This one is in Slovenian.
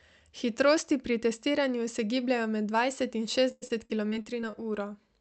Hitrosti pri testiranju se gibljejo med dvajset in šestdeset kilometri na uro.